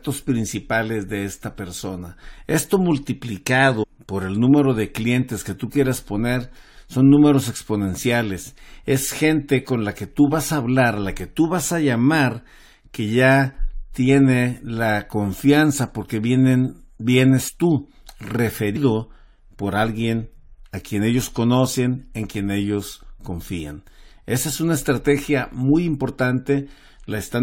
principales de esta persona. Esto multiplicado por el número de clientes que tú quieras poner son números exponenciales. Es gente con la que tú vas a hablar, la que tú vas a llamar, que ya tiene la confianza porque vienen, vienes tú referido por alguien a quien ellos conocen, en quien ellos confían. Esa es una estrategia muy importante, la están